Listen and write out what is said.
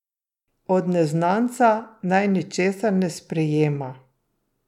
Od neznanca naj ničesar ne sprejema.